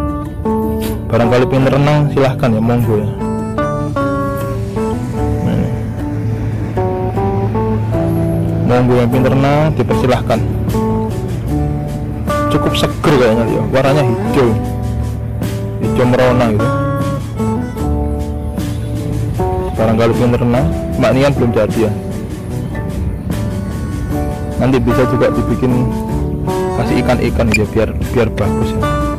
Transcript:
barangkali pengen renang silahkan ya monggo ya nah, monggo yang pinter renang dipersilahkan cukup seger kayaknya dia warnanya hijau di Comrona gitu barangkali ingin renang mak ini kan belum jadi ya nanti bisa juga dibikin kasih ikan-ikan aja biar biar bagus ya.